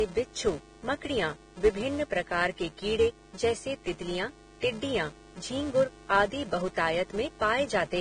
बिच्छू, मकड़ियाँ, विभिन्न प्रकार के कीड़े जैसे तितलियाँ, टिड्डियाँ, झींगुर आदि बहुतायत में पाए जाते